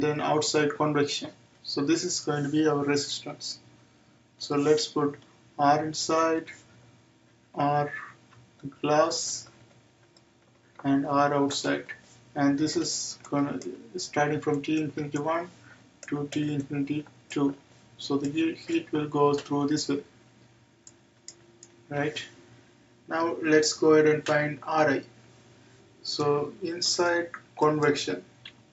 then outside convection. So this is going to be our resistance. So let's put R inside, R glass and R outside and this is gonna starting from T infinity 1 to T infinity 2 so the heat will go through this way right now let's go ahead and find Ri so inside convection